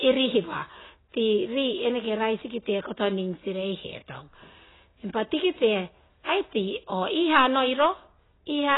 irihwa eneke ti rii' raisi kite kotoning sireihetong. Impa tikite ai ti ho iihaa ngoiro, iihaa